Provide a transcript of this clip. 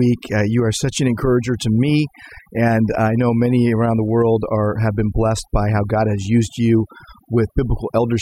week. Uh, you are such an encourager to me, and I know many around the world are have been blessed by how God has used you with biblical eldership